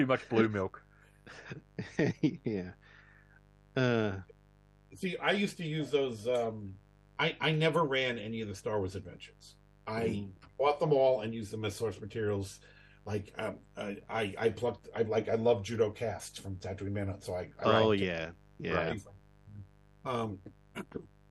Too much blue milk. yeah. Uh, See, I used to use those. Um, I I never ran any of the Star Wars adventures. I mm. bought them all and used them as source materials. Like um, I, I I plucked. I like I love judo casts from Tattooing Man. So I. I oh yeah, yeah. Um,